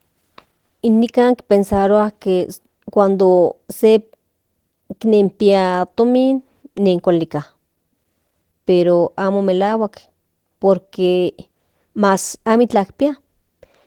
nikan pensarua cuando se kinpia tomin nen kuali ka pero amo melahuak por que mas amiklan pia